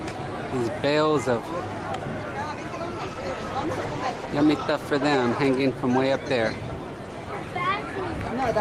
these bales of yummy stuff for them hanging from way up there.